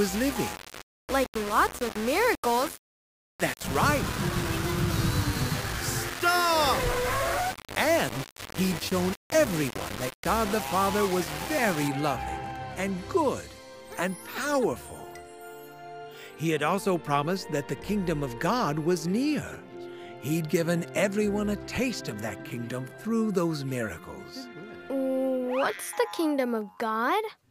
was living. Like lots of miracles. That's right. Stop! And he'd shown everyone that God the Father was very loving and good and powerful. He had also promised that the kingdom of God was near. He'd given everyone a taste of that kingdom through those miracles. What's the kingdom of God?